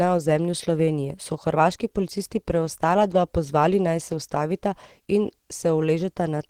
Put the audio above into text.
na ozemlju Slovenije, so hrvaški policisti preostala dva pozvali, naj se ustavita in se uležeta na